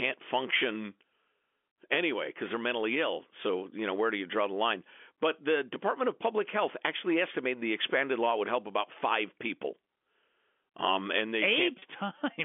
can't function anyway because they're mentally ill. So, you know, where do you draw the line? But the Department of Public Health actually estimated the expanded law would help about five people. Um, and they 8 times